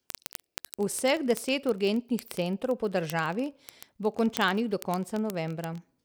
Vseh deset urgentnih centrov po državi bo končanih do konca novembra.